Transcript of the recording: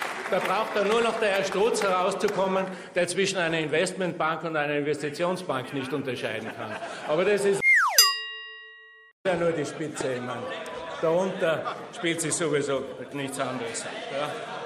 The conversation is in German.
da braucht dann nur noch der Herr Strutz herauszukommen, der zwischen einer Investmentbank und einer Investitionsbank nicht unterscheiden kann. Aber das ist ja nur die Spitze, ich meine. Darunter spielt sich sowieso nichts anderes. Ja.